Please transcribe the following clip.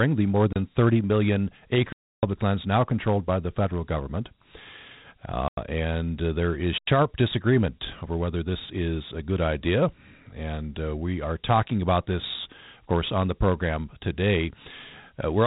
the more than 30 million acres public lands now controlled by the federal government. Uh, and uh, there is sharp disagreement over whether this is a good idea. And uh, we are talking about this, of course, on the program today. Uh, we're